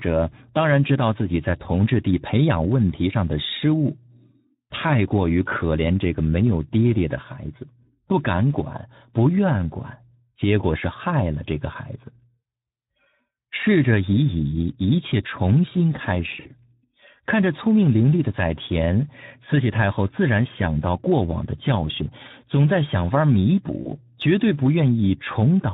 者，当然知道自己在同治帝培养问题上的失误。太过于可怜这个没有爹爹的孩子，不敢管，不愿管，结果是害了这个孩子。逝者已矣，一切重新开始。看着聪明伶俐的载田，慈禧太后自然想到过往的教训，总在想法弥补，绝对不愿意重蹈